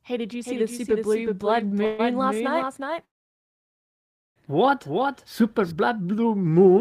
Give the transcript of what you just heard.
Hey, did you see the super blue blood moon last night? What? Super blood blue moon?